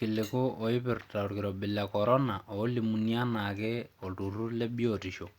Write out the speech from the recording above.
ilkiliku oipirta olkirobi le corona oolimuni anaake oltururr le biotisho.